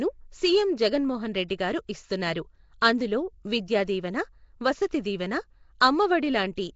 CM Jagan Mohan Reddy గారు ఇస్తున్నారు. అందులో విద్యాదీవన, వసతిదీవన, అమ్మఒడి లాంటి